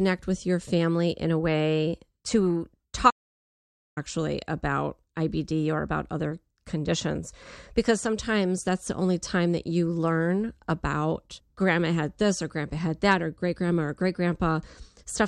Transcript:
connect with your family in a way to talk actually about IBD or about other conditions because sometimes that's the only time that you learn about grandma had this or grandpa had that or great grandma or great grandpa stuff